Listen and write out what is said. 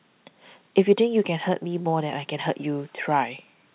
if you think you can hurt me more than I can hurt you try